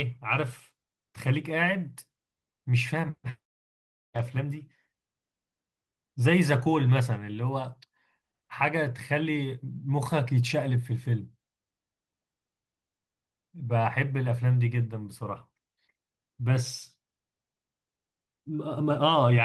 ايه عارف تخليك قاعد مش فاهم الافلام دي زي زكول مثلا اللي هو حاجة تخلي مخك يتشقلب في الفيلم بحب الافلام دي جدا بصراحة بس ما- ما- اه